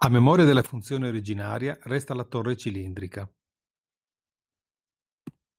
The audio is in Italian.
A memoria della funzione originaria resta la torre cilindrica.